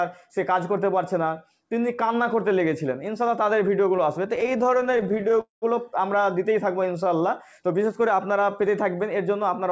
সে কাজ করতে পারছে না তিনি কান্না করতে লেগেছিলেন ইনশাল্লাহ তাদের ভিডিওগুলো আসবে তো এই ধরনের ভিডিওগুলো আমরা দিতেই থাকবো ইনশাল্লাহ তো বিশেষ করে আপনারা পেতে থাকবেন এর জন্য আপনারা